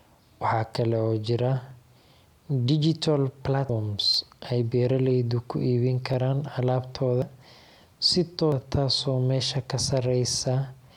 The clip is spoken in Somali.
waxaa kalo jiraa digital platforms waxee beera leydu ku ibin karan alabtodha si tos ah kasareysa